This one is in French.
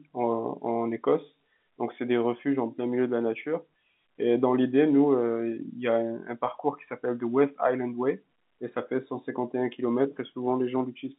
en, en Écosse. Donc, c'est des refuges en plein milieu de la nature. Et dans l'idée, nous, euh, il y a un, un parcours qui s'appelle The West Island Way. Et ça fait 151 kilomètres Et souvent, les gens l'utilisent